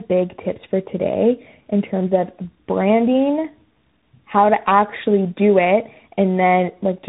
big tips for today in terms of branding, how to actually do it, and then like